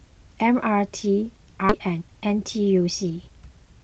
M R T R and N T U C